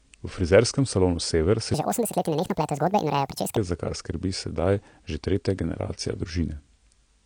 V frizerskem salonu Sever se že osem desetletij nenehno pletejo zgodbe in urejajo pričeske, za kar skrbi sedaj že tretja generacija družine.